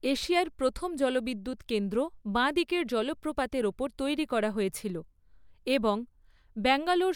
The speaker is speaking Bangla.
এশিয়ার প্রথম জলবিদ্যুৎ কেন্দ্র বাঁ দিকের জলপ্রপাতের ওপর তৈরি করা হয়েছিল এবং ব্যাঙ্গালোর